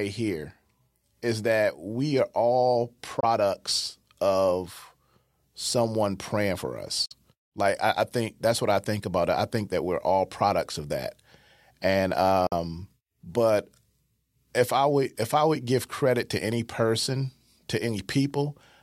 here is that we are all products of someone praying for us. Like I, I, think that's what I think about it. I think that we're all products of that. And um, but if I would if I would give credit to any person, to any people,